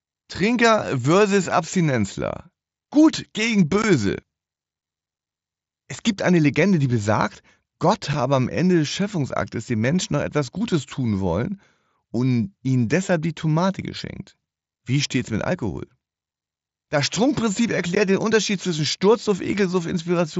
Trinker versus Abstinenzler. Gut gegen Böse. Es gibt eine Legende, die besagt, Gott habe am Ende des Schöpfungsaktes dem Menschen noch etwas Gutes tun wollen und ihnen deshalb die Tomate geschenkt. Wie steht's mit Alkohol? Das Strunkprinzip erklärt den Unterschied zwischen Sturzsuff, Ekelsuff, Inspirationssuff.